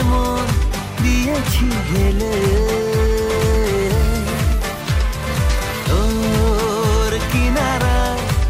মন দিয়েছি গেলে তোর কিনারা